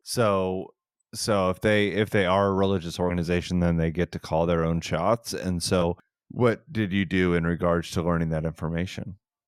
so so if they if they are a religious organization then they get to call their own shots and so what did you do in regards to learning that information